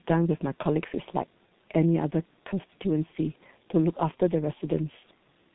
done with my colleagues is like any other constituency to look after the residents